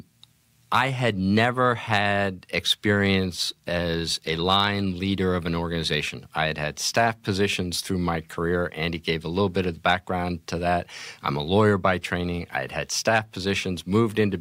I had never had experience as a line leader of an organization. I had had staff positions through my career. Andy gave a little bit of the background to that. I'm a lawyer by training. I had had staff positions, moved into